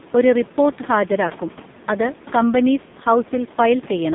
ഒരു റിപ്പോർട്ട് ഹാജരാക്കും, അത് കമ്പനീസ് ഹൗസിൽ ഫയൽ ചെയ്യണം.